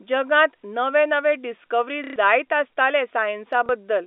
जगांत नवे नवे डिस्कवरी जायत आसताले सायन्सा बद्दल.